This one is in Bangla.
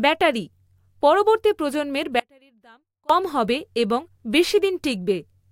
ব্যাটারি পরবর্তী প্রজন্মের কম হবে এবং বেশীদিন টিকবে।